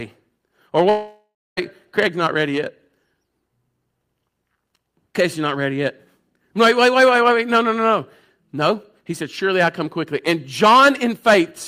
Or wait, wait. Craig's not ready yet. Casey's not ready yet. Wait, wait, wait, wait, wait, wait. No, no, no, no. No. He said, Surely I come quickly. And John in faith